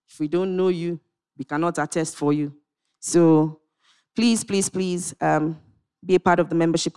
If we don't know you, we cannot attest for you. So please, please, please um, be a part of the membership